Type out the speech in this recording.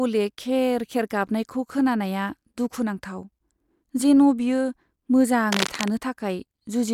गले खेर खेर गाबनायखौ खोनानाया दुखु नांथाव, जेन' बियो मोजाङै थानो थाखाय